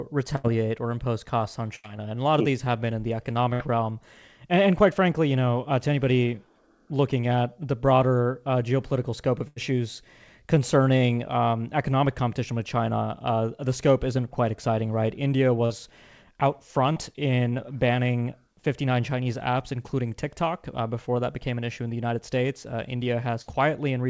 retaliate or impose costs on China. And a lot of hmm. these have been in the economic realm. And, and quite frankly, you know, uh, to anybody looking at the broader uh, geopolitical scope of issues concerning um, economic competition with China, uh, the scope isn't quite exciting, right? India was out front in banning 59 Chinese apps, including TikTok, uh, before that became an issue in the United States. Uh, India has quietly in